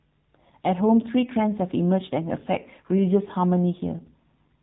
at home three trends have emerged that can affect religious harmony here